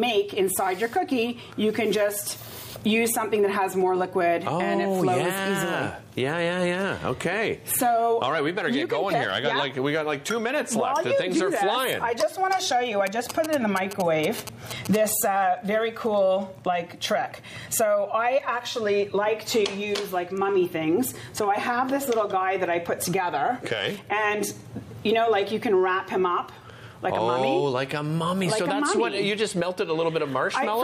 make inside your cookie, you can just use something that has more liquid oh, and it oh, flows yeah. easily. Yeah, yeah, yeah. Okay. So all right, we better get going pick, here. I got yeah. like we got like two minutes While left. The things are this, flying. I just want to show you. I just put it in the microwave. This uh, very cool like trick. So I actually like to use like mummy things. So I have this little guy that I put together. Okay. And you know, like you can wrap him up like oh, a mummy. Oh, like a mummy. Like so a that's mummy. what, you just melted a little bit of marshmallow? I,